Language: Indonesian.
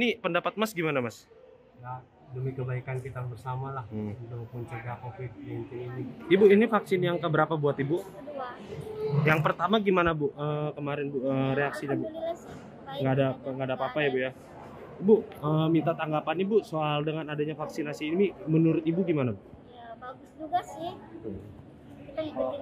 ini, pendapat Mas gimana Mas? Ya, demi kebaikan kita bersama lah hmm. untuk mencegah COVID-19 ini. Ibu, ini vaksin yang keberapa buat Ibu? Kedua. Yang pertama gimana Bu uh, kemarin Bu uh, eh, reaksinya Bu? Nggak ada nggak ada apa-apa ya Bu ya. Ibu uh, eh, minta tanggapan Ibu soal dengan adanya vaksinasi ini menurut Ibu gimana Bu? Ya bagus juga sih. Hmm kita ngikutin